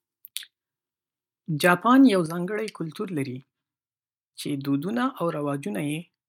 جاپان یو ځانګړی کلتور لري چې دودونه او رواجونه یې